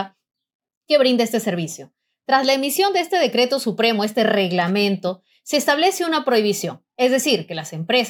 que brinda este servicio. Tras la emisión de este decreto supremo, este reglamento, se establece una prohibición, es decir, que las empresas